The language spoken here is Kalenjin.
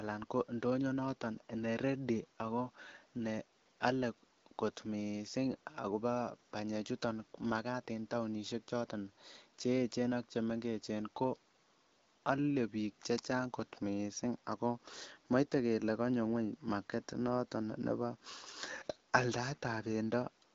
alan ko ndonyo noton neredy neole kot missing' agobo panyekchuton makat en taonisiek choton cheechen ak chemengechen ko ole biik chechang' kot missing. Moite kele konyo ngwony market inoton nebo aldaetab pendo